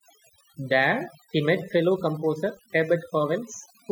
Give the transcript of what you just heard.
There he met fellow composer Herbert Howells, who